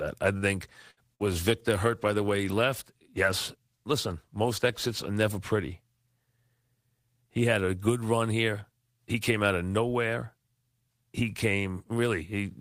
that. I think was Victor hurt by the way he left? Yes listen, most exits are never pretty. He had a good run here. He came out of nowhere. He came really. He,